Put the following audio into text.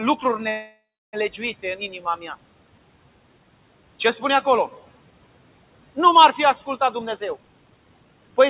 lucruri nelegiuite în inima mea, ce spune acolo? Nu m-ar fi ascultat Dumnezeu. Păi